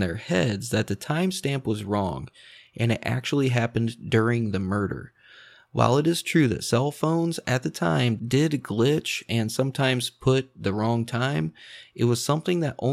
their heads that the timestamp was wrong and it actually happened during the murder. While it is true that cell phones at the time did glitch and sometimes put the wrong time, it was something that